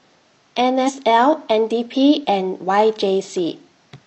N S L N D P and Y J C